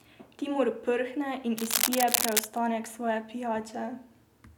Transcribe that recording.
Timur prhne in izpije preostanek svoje pijače.